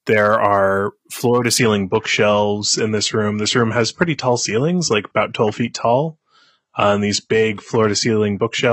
There are floor to ceiling bookshelves in this room. This room has pretty tall ceilings, like about 12 feet tall, on uh, these big floor to ceiling